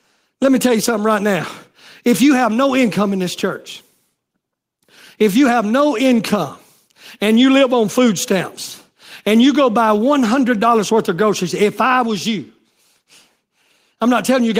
Let me tell you something right now. If you have no income in this church, if you have no income and you live on food stamps and you go buy $100 worth of groceries, if I was you, I'm not telling you you